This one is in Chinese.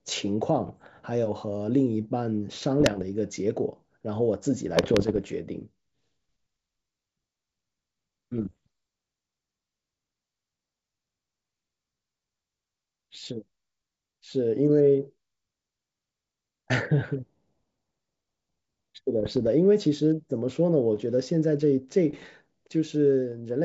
情况，还有和另一半商量的一个结果，然后我自己来做这个决定。嗯，是是因为是的，是的，因为其实怎么说呢？我觉得现在这这，就是人